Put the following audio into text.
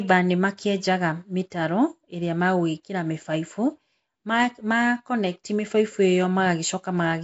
nĩmakĩenjaga mĩtaro ĩrĩa magũgĩkĩra mĩbaibũ makoneti mĩbaibũ ĩyo magagĩcoka